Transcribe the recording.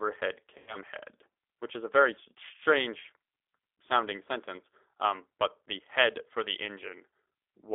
overhead cam head, which is a very strange sounding sentence, um, but the head for the engine